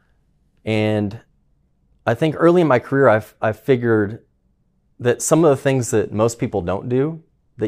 And I think early in my career, I've, I've figured that some of the things that most people don't do that